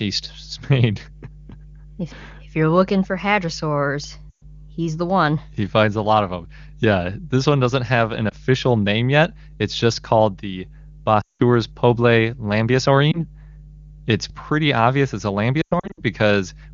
northeast Spain. if, if you're looking for hadrosaurs, he's the one. He finds a lot of them. Yeah, this one doesn't have an official name yet. It's just called the Basturs Poble Lambeosaurine. It's pretty obvious it's a lambeosaurine because